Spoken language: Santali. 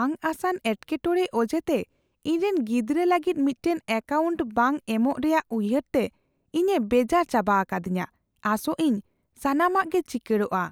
ᱵᱟᱝ ᱟᱥᱟᱱ ᱮᱴᱠᱮᱼᱴᱚᱲᱮ ᱚᱡᱮᱛᱮ ᱤᱧᱨᱮᱱ ᱜᱤᱫᱽᱨᱟᱹ ᱞᱟᱹᱜᱤᱫ ᱢᱤᱫᱴᱟᱝ ᱮᱹᱠᱟᱣᱩᱱᱴ ᱵᱟᱝ ᱮᱢᱚᱜ ᱨᱮᱭᱟᱜ ᱩᱭᱦᱟᱹᱨ ᱛᱮ ᱤᱧᱮ ᱵᱮᱡᱟᱨ ᱪᱟᱵᱟ ᱟᱠᱟᱫᱤᱧᱟᱹ, ᱟᱥᱚᱜ ᱟᱹᱧ ᱥᱟᱱᱟᱢᱟᱜ ᱜᱮ ᱪᱤᱠᱟᱹᱲᱜᱚᱼᱟ ᱾